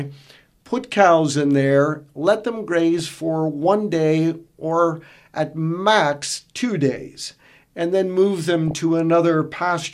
put cows in there, let them graze for one day or at max two days, and then move them to another pasture.